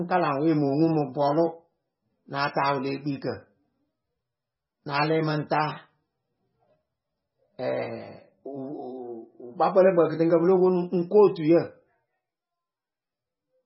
ŋ kala ŋwe mɨŋ oŋuŋ mɨŋ pɔlʊ, náa ta ne ekpikǝ na lɛ mɨŋ ta wɨ wɨkpakpǝ lǝ gbǝ kɨtɨŋkǝ pɨ lóo pwo nuŋ kotuyǝ,